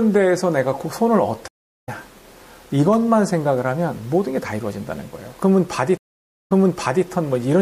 데에서 내가 손을 어떻게 거냐? 이것만 생각을 하면 모든 게 다 이루어진다는 거예요. 그러면 바디턴 뭐 이런